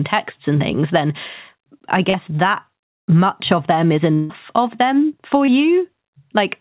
texts and things, then I guess that much of them is enough of them for you. Like,